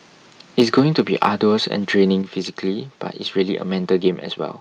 it's going to be arduous and draining physically but it's really a mental game as well